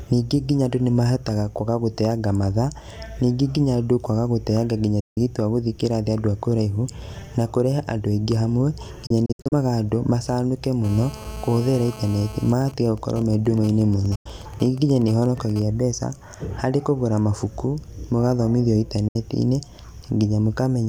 ningĩ nginya andũ nĩmahotaga kwaga gũteanga mathaa, ningĩ nginya andũ kwaga gũteanga nginya tigiti wa gũthiĩ kĩrathi andũ a kũraihu, na kũrehe andũ aingĩ hamwe nginya nĩĩtũmaga andũ macanũke mũno kũhũthĩra intaneti magatiga gũkorwo me nduma-inĩ mũno. Ningĩ nginya nĩĩhonokagia mbeca harĩ kũgũra mabuku mũgathomithio intaneti-inĩ nginya mũkamenya